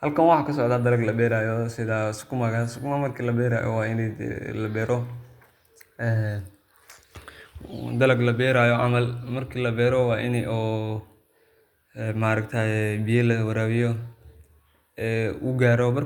Halkan waxa kasocda dalag laberayo sida sukumaga, sukumaga marki laberayo wa inii labero dalag laberayo camal marka labero wa inii oo biyo lawarawiyo oo ugaro marku